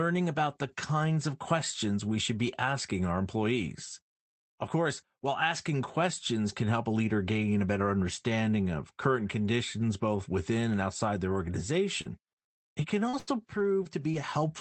learning about the kinds of questions we should be asking our employees. Of course, while asking questions can help a leader gain a better understanding of current conditions both within and outside their organization, it can also prove to be a helpful